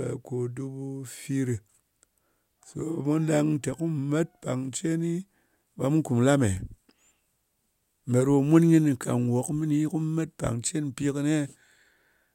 ɓe kɨ rù kò dubu fir ɗɨ. To mu leng te kum met pangceni, ɓe mu kum la me? Me ɗo mun kɨnɨ ka nwok ko mu met pangcen mpi kɨni-e?